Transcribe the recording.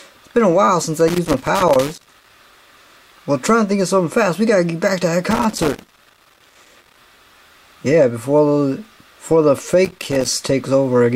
It's been a while since I used my powers. Well, try and think of something fast. We gotta get back to that concert. Yeah, before the... Before the fake kiss takes over